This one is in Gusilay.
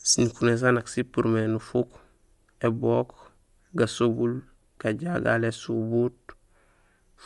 Sinukuréén saan nak sipurmé nufuk: ébook, gasobul, gajagal, ésubuut,